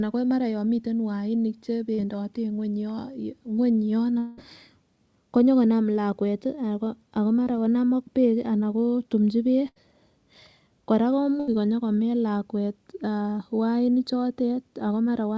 anan ko mara yon miten wainik chebendote en ng'weny yon konyokonam lakwet ako mara konam ak beek ih ana kotumji beek kora komuch konyokomel lakwet wainik chotet ako mara